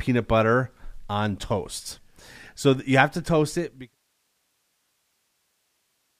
peanut butter on toast. So you have to toast it because it kind of creates a, a crispy layer